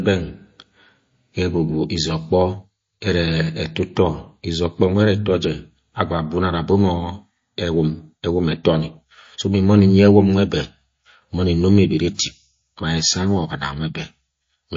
beng ga egwugwu isokpo ere e etuto izokpo nue era eto je agwagume ara abo mo ewam ewum etoni so mi mboni nwe be mboni nomo ebere tip ma ese anguhe obtna nue be ma